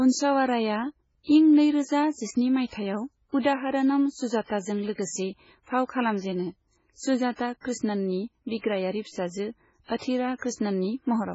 अनसावाराया इं नैरोजा जिस्नि माइथायाव उदाहरनम सुजाताजों लोगोसे फाव खालामजेनो, सुजाता कृष्णननि बिग्रायारि फिसाजो अथिरा कृष्णननि महराव।